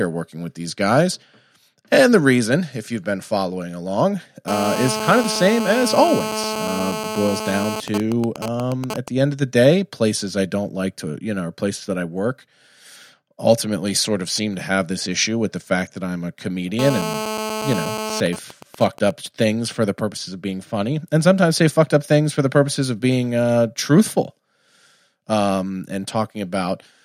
or working with these guys. And the reason, if you've been following along, uh, is kind of the same as always. Uh, it boils down to, um, at the end of the day, places I don't like to, you know, or places that I work ultimately sort of seem to have this issue with the fact that I'm a comedian and, you know, say f- fucked up things for the purposes of being funny, and sometimes say fucked up things for the purposes of being uh, truthful um, and talking about